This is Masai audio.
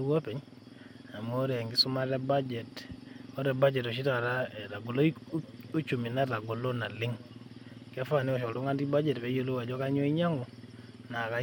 openy, amu ore enkisumata e budget ,ore budget oshi taata etagolo uchumi, netagolo naleng'. Kefaa niwosh oltung'ani budget peyiolou ajo kanyioo einyang'u, na